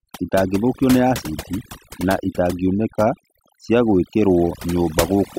, itangĩthũkio nĩ acĩndi na itangiunĩka cia gwĩkĩrwo nyũmba gũkũ